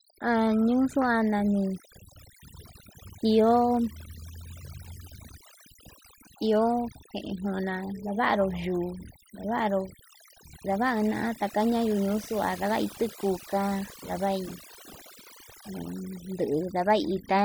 Anuxu nani iho iho ijuna ndavaru yuu ndavaru, takaña ndevana takaña ñuxua ndadai tikuu ka'a ndava'i an nduu ndavai